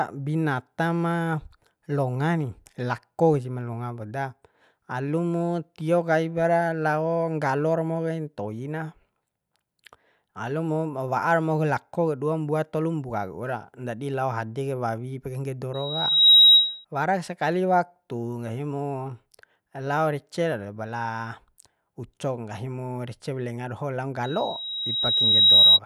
binatam ma longa ni lako sih ma longa poda alumu tiokaipara lao nggalo romo kai ntoi na alu mo wa'a mo ko lako duambua tolu mbua kuwaura ndadi lao hade kai wawi ipa kengge doro ka waras sakali waktu ngghimu lao rece lalo bala uco nggahi mu recew lenga doho lao nggalo ipa kengge doro